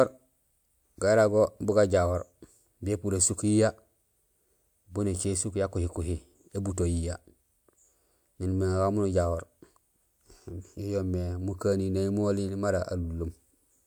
gara go bu gajahoor, bépur ésuk yiya boon écé ésuk ya kuhi kuhi ébuto yiya miin uñumé éŋa miin ujahoor, yo yoomé mukaninay moliil mara alunlum.